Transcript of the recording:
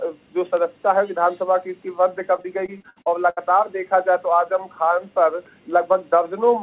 जो सदस्यता है विधानसभा की इसकी रद्द कर दी गई और लगातार देखा जाए तो आजम खान पर लगभग दर्जनों